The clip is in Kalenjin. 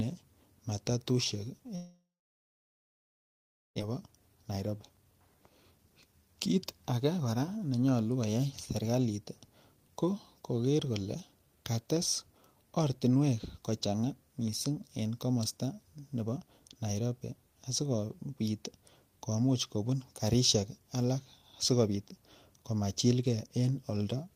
matatusiek nebo Nairobi kit ake kora nyolu koyai serkalit ko koger kole kates ortinwek kochanga mising en komosta nebo Nairobi asikobit komuch kobun karisiek alak asi kobit komachilgei en oldo